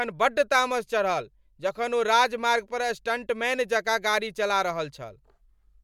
बड्ड तामस चढ़ल जखन ओ राजमार्ग पर स्टंटमैन जकाँ गाड़ी चला रहल छल।